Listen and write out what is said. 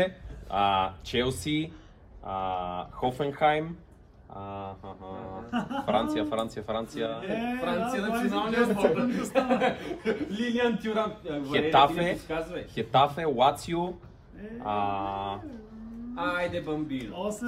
а, Челси, а, Хофенхайм, а, а, а, Франция, Франция, Франция. Е, Франция, да, е е националния отбор. Лилиан Тюран. Хетафе, Хетафе, Лацио. Айде, бамбино. Осен